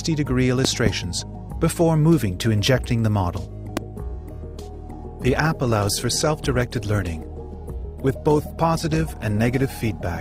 degree illustrations before moving to injecting the model. The app allows for self-directed learning, with both positive and negative feedback